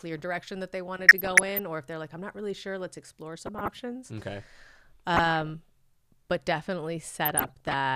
clear direction that they wanted to go in, or if they're like, I'm not really sure, let's explore some options. Okay. Um, but definitely set up that